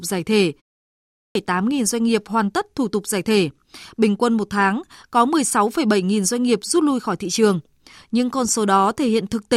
giải thể, 8,8 nghìn doanh nghiệp hoàn tất thủ tục giải thể. Bình quân một tháng, có 16,7 nghìn doanh nghiệp rút lui khỏi thị trường. Những con số đó thể hiện thực